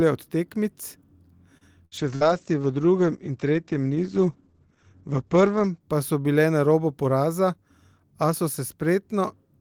od tekmic, še zlasti v drugem in tretjem nizu, v prvem pa so bile na robu poraza, a so se spretno